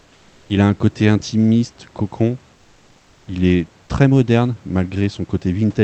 il a un côté intimiste, cocon. Il est très moderne, malgré son côté vintage